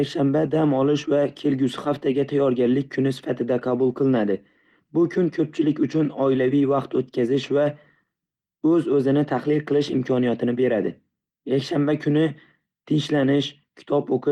Yakshanba dam olish va kelgusi haftaga tayyorgarlik kuni sifatida qabul qilinadi. Bu kun ko'pchilik uchun oilaviy vaqt o'tkazish va o'z-o'zini tahlil qilish imkonini beradi. Yakshanba kuni tinchlanish, kitob